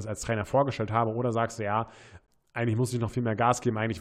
das als Trainer vorgestellt habe, oder sagst du, ja, eigentlich muss ich noch viel mehr Gas geben, eigentlich